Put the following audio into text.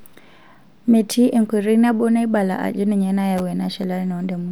Metii enkoitoi nabo naibala ajo ninye nayau ena shalan oondamunot.